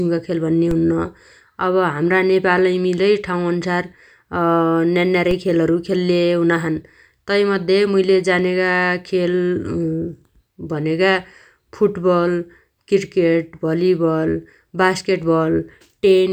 किसिमगा खेल भन्ने हुन्न । अब हाम्रा नेपालैमी लै ठाउअन्सार न्यान्न्यारै खेलहरु खेल्ले हुनाछन् । तैमध्ये मुइले जानेगा खेल भनेगा फुटबल क्रिकेट भलिबल बास्केटबल